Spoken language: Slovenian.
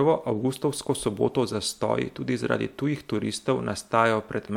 prvo avgustovsko soboto zastoji tudi zaradi tujih turistov nastajajo pred